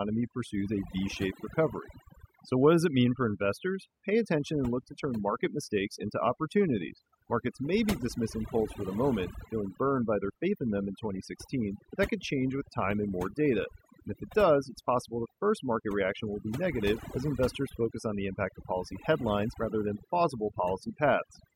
economy pursues a V shaped recovery. So, what does it mean for investors? Pay attention and look to turn market mistakes into opportunities. Markets may be dismissing polls for the moment, feeling burned by their faith in them in 2016, but that could change with time and more data. And if it does, it's possible the first market reaction will be negative as investors focus on the impact of policy headlines rather than plausible policy paths.